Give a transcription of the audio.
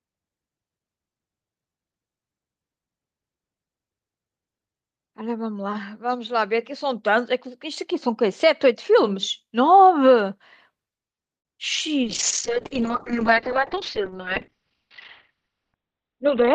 Olha, vamos lá, vamos lá ver. Aqui são tantos. É que Isto aqui são o quê? Sete, oito filmes? Nove! X, sete. E não, não vai acabar tão cedo, não é? No